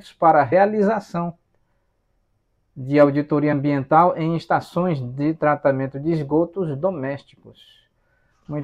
para realização de auditoria ambiental em estações de tratamento de esgotos domésticos. Muito